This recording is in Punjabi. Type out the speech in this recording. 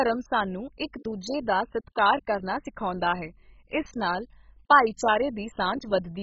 ਧਰਮ ਸਾਨੂੰ ਇੱਕ ਦੂਜੇ ਦਾ ਸਤਿਕਾਰ ਕਰਨਾ ਸਿਖਾਉਂਦਾ ਹੈ, ਇਸ ਨਾਲ ਭਾਈਚਾਰੇ ਦੀ ਸਾਂਝ ਵੱਧਦੀ